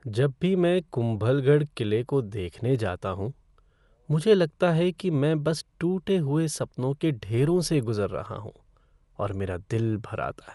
जब भी मैं कुंभलगढ़ किले को देखने जाता हूँ, मुझे लगता है कि मैं बस टूटे हुए सपनों के ढेरों से गुज़र रहा हूँ और मेरा दिल भर आता